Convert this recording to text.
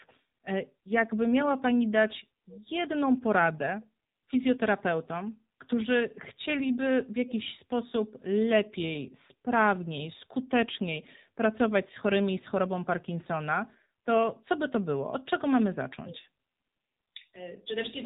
Yy, jakby miała Pani dać jedną poradę fizjoterapeutom, którzy chcieliby w jakiś sposób lepiej, sprawniej, skuteczniej pracować z chorymi z chorobą Parkinsona, to co by to było? Od czego mamy zacząć? E, przede wszystkim